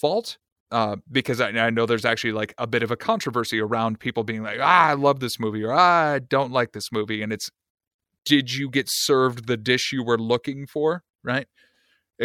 fault, uh, because I, I, know there's actually like a bit of a controversy around people being like, ah, I love this movie or ah, I don't like this movie. And it's, did you get served the dish you were looking for? Right. It